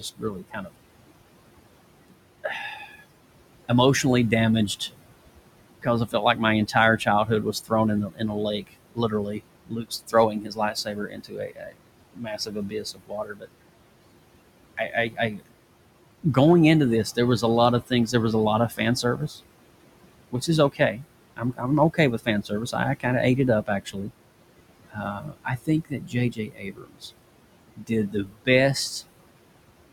just really kind of emotionally damaged because I felt like my entire childhood was thrown in, the, in a lake, literally, Luke's throwing his lightsaber into a, a massive abyss of water. But I, I, I, going into this, there was a lot of things. There was a lot of fan service, which is okay. I'm, I'm okay with fan service. I, I kind of ate it up actually. Uh, I think that J.J. Abrams did the best